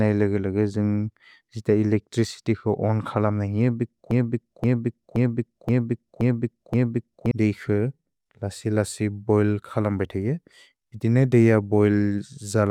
इलगिलग जन्ग् जित एलेच्त्रिचित्य् कौ ओन् खलम् न इअ। पे देइख लसि लसि बोइल् खलम् बेथे इअ। भेते न देइख बोइल् जलन्ग